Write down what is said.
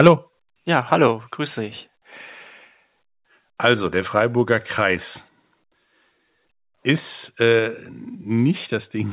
Hallo. Ja, hallo, grüße dich. Also, der Freiburger Kreis ist äh, nicht das Ding